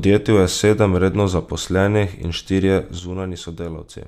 podjetju je sedem redno zaposlenih in štirje zunanji sodelavci.